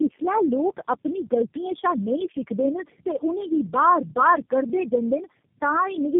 जिसलै लोक अपनी गलतियें शा नेईं सिखदे न ते उ'नें गी बार बार करदे जंदे न तां एह् मिगी